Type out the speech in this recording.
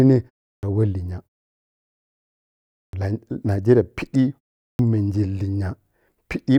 nennei kari huh linya. nigeria piɓɓi mengi lenya, piɓɓi